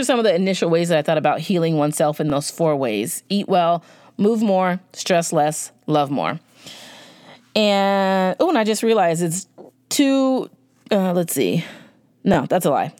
some of the initial ways that I thought about healing oneself in those four ways. Eat well, move more, stress less, love more. And oh, and I just realized it's two uh, let's see. No, that's a lie.